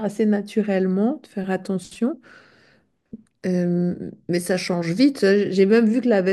assez naturellement de faire attention. Euh, mais ça change vite. hein. J'ai même vu que la